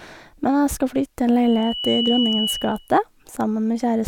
Men jeg skal flytte til en leilighet i Dronningens gate sammen med kjæresten